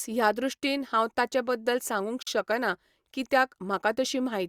ह्या दृश्टीन हांव ताचे बद्दल सांगूंक शकना कित्याक म्हाका तशी म्हायती